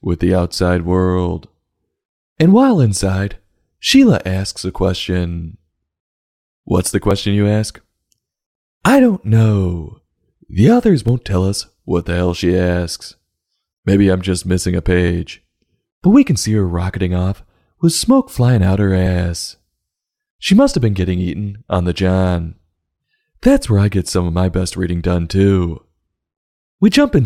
with the outside world. And while inside, Sheila asks a question. What's the question you ask? I don't know. The authors won't tell us what the hell she asks. Maybe I'm just missing a page. But we can see her rocketing off with smoke flying out her ass. She must have been getting eaten on the John. That's where I get some of my best reading done, too. We jump